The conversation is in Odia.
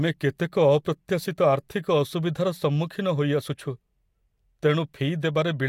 କେତେକ ଅପ୍ରତ୍ୟାଶିତ ଆର୍ଥିକ ଅସୁବିଧାର ସମ୍ମୁଖୀନ ହୋଇଆସୁଛୁ, ତେଣୁ ଫି' ଦେବାରେ